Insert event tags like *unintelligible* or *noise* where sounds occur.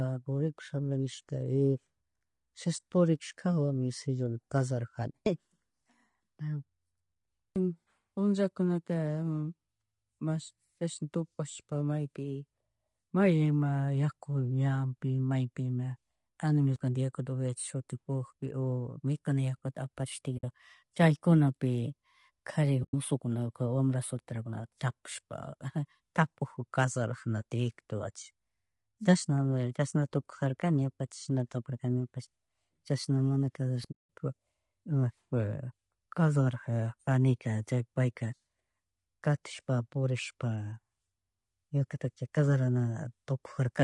purikusha, *noise* prikushajawa mi *unintelligible* kashararjani. *laughs* Punllakunaka, mashi, chishna chshna tukushpa may ima yaku ñanpi mauypi ima animalkunata yakuta upiachishpa, shutikukpi o mikuna yakutsa apshpa tigra chaykunapi, *noise* kari mushukunaka, wambra solterakunata chapashpa *noise* tapug kasharanak tiyak *noise* chasna, chasnna tukujarkani, ñuka chashna tukurkani, chashna mana kasharikushpanekukpi ima kasharajarkani chay payka, katishpa, purishpa, ñukata kasharanta tukujarka.